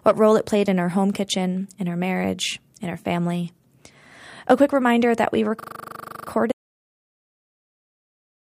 what role it played in her home kitchen, in her marriage, in her family. A quick reminder that we recorded